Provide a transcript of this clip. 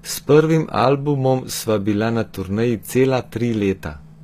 S prvim albumom sva bila na turneji cela tri leta.